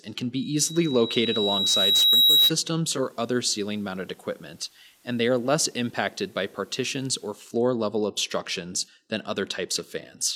and can be easily located alongside sprinkler systems or other ceiling mounted equipment, and they are less impacted by partitions or floor level obstructions than other types of fans.